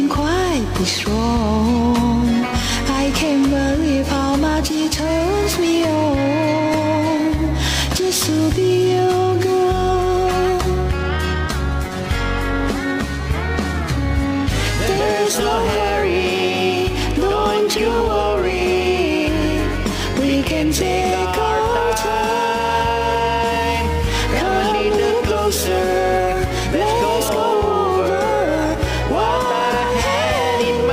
quite this strong. I can't believe how much it hurts.